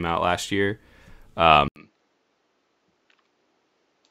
out last year, um,